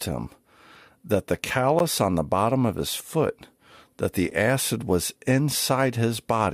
him that the callus on the bottom of his foot, that the acid was inside his body,